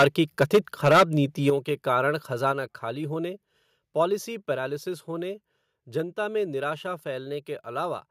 की कथित ख़राब नीतियों के कारण, खज़ाना खाली होने, पॉलिसी पैरालिसिस होने, जनता में निराशा फैलने के अलावा,